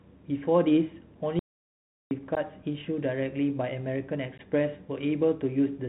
before this only with cards issued directly by American Express were able to use the